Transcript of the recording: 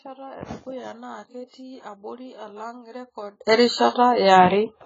erishata edukuya naa ketii abori alang rrekod erishata yare.